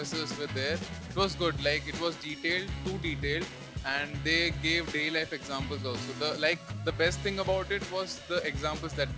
professors were there, it was good. Like it was detailed, too detailed, and they gave day life examples also. The like the best thing about it was the examples that